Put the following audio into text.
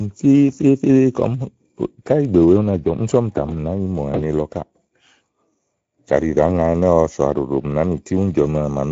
fífífífí kɔɔ̀m hà, káyí ìgbè wèe ú na jɔ̀mi úni sú ɔmì tà mi nàányi mò àni lɔ káà. káɖi ìɖàá ŋa ɔwɔ sòwa ɖòɖòmì nàánìtí tè à mà